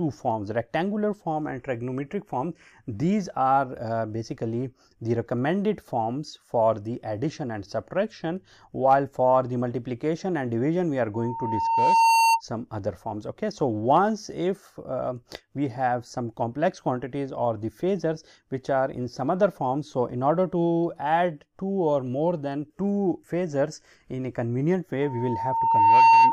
two forms rectangular form and trigonometric form these are uh, basically the recommended forms for the addition and subtraction while for the multiplication and division we are going to discuss some other forms okay so once if uh, we have some complex quantities or the phasors which are in some other form so in order to add two or more than two phasors in a convenient way we will have to convert them